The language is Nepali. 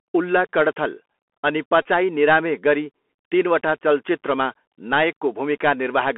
उल्ला कडथल अनि पचाई निरामे गरी तिनवटा चलचित्रमा नायकको भूमिका निर्वाह